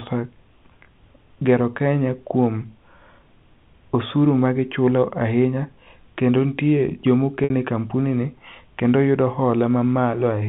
osa gero Kenya kuom osuru magichulo ahinya, kendo nitie jomokene e kampuni ni kendo yudo hola mamalo